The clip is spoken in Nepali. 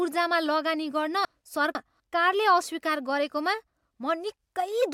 ऊर्जामा लगानी गर्न सरकारले अस्वीकार गरेकोमा म निकै